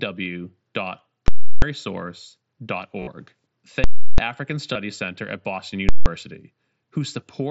www.primarysource.org. Thanks African Studies Center at Boston University, whose support